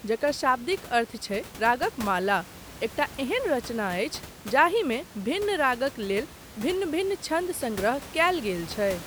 जकर शाब्दिक अर्थ छै रागक माला, एकटा एहन रचना अछि जाहिमे भिन्न रागक लेल भिन्न भिन्न छन्द सङ्ग्रह कयल गेल छै।